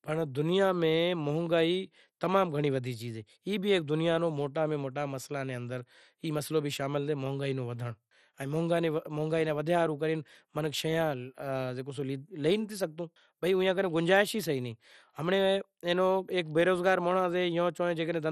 دنیا میں مہونگائی ودھی گئی ای بھی موٹے میں موٹا مسئلا سے۔ مہونگائی نے ودہیا ہاروں کرے شیاں لئی نتھی سگھتو مانڑاں کن گنجائش سے ئی نتھی، غریب مانڑو